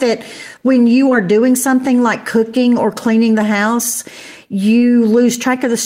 that when you are doing something like cooking or cleaning the house, you lose track of the